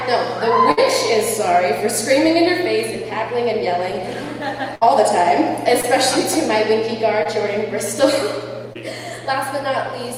no, the witch is sorry for screaming in your face and cackling and yelling all the time, especially to my Winkie guard, Jordan Bristol. Last but not least,